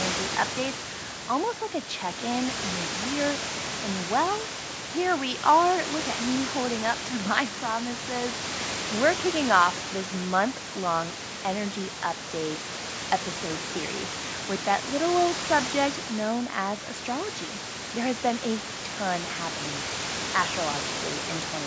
energy updates, almost like a check in mid year. And well, here we are. Look at me holding up to my promises. We're kicking off this month long energy update episode series with that little old subject known as astrology. There has been a ton happening astrologically in